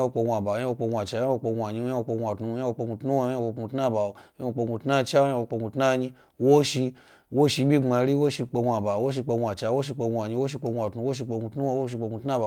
ynawo pke gnuaba, ynawo pke gnuacha, ynawo pke gnuanyi, ynawo pke gnuanyi, ynawo pke gnuuatnu, tnaba, ynawo pke gnu tnacha, ynawo pke gnu tnanyi, woshi. Washi bi gbmari, woshi pke gnuaba, wooshi pke gnuacha, woshi pke gnuanyi, sohi pke gnua tnu, woshi pke gnutnuwni, woshi pke gnutnaba,